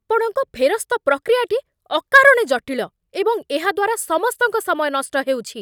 ଆପଣଙ୍କ ଫେରସ୍ତ ପ୍ରକ୍ରିୟାଟି ଅକାରଣେ ଜଟିଳ, ଏବଂ ଏହାଦ୍ଵାରା ସମସ୍ତଙ୍କ ସମୟ ନଷ୍ଟ ହେଉଛି।